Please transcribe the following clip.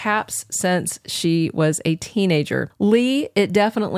perhaps since she was a teenager. Li, it definitely